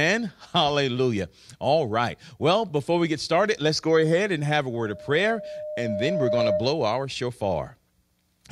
Hallelujah. All right. Well, before we get started, let's go ahead and have a word of prayer, and then we're going to blow our shofar.